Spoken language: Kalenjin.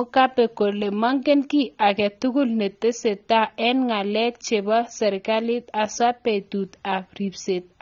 mugabe kole mengen ki aketugul netesetai eng ngalek chepo serikalit haswaa putet ap ripset